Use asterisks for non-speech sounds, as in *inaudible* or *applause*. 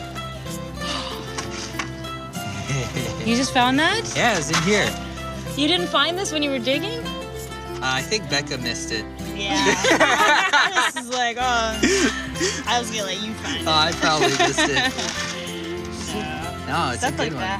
you just found that? *laughs* Yeah, it's in here. You didn't find this when you were digging? Uh, I think Becca missed it. Yeah. this *laughs* is *laughs* like, oh, I was gonna let you find it. Oh, I probably missed it. no, it's Stuff a good like one. that